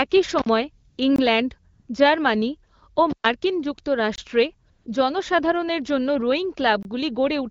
একই সময়ে England, Germany ও মার্কিন যুক্তরাষ্ট্রে জনসাধারণের জন্য রোয়িং ক্লাবগুলি গড়ে